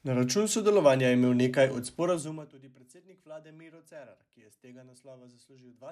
Na račun sodelovanja je imel nekaj od sporazuma tudi predsednik vlade Miro Cerar, ki je s tega naslova zaslužil dva